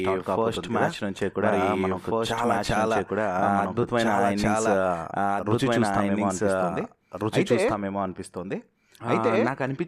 start కాబోతుంది కదా మరి ఫస్ట్ మ్యాచ్ నుంచి కూడా మనకు చాలా చాలా అద్భుతమైన ఇన్నింగ్స్ రుచి చూస్తామేమో అనిపిస్తుంది అయితే